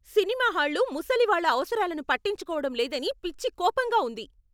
Cinema హాళ్లు ముసలి వాళ్ళ అవసరాలను పట్టించుకోవడం లేదని పిచ్చి కోపంగా ఉంది.